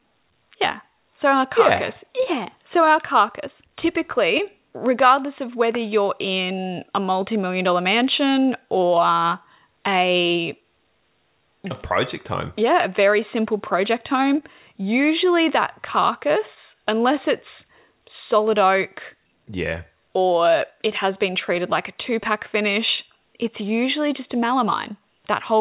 Yeah. So our carcass. Yeah. yeah. So our carcass. Typically, regardless of whether you're in a multi-million dollar mansion or a a project home. Yeah, a very simple project home. Usually that carcass, unless it's solid oak. Yeah. Or it has been treated like a two-pack finish, it's usually just a melamine, that whole